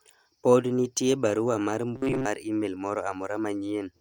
pod nitie barua mar mbui mar email moro amora manyien